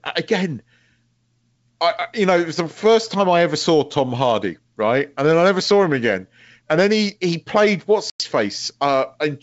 I, again, I, you know, it was the first time I ever saw Tom Hardy, right? And then I never saw him again. And then he he played what's face uh, in